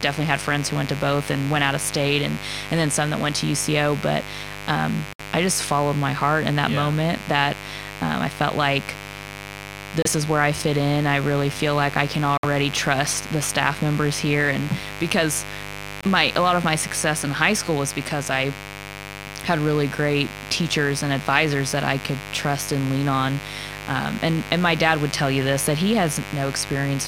definitely had friends who went to both and went out of state and and then some that went to UCO but um, I just followed my heart in that yeah. moment that um, I felt like this is where I fit in I really feel like I can already trust the staff members here and because my a lot of my success in high school was because I had really great teachers and advisors that I could trust and lean on. Um, and and my dad would tell you this that he has no experience